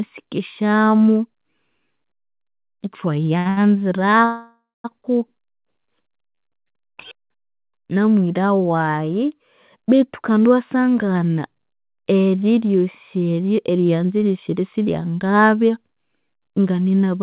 sikesyaku, ithwayanziraku namwira wayi betu kandi iwasangana eriyanza eryosi eryo isiryangabya inganne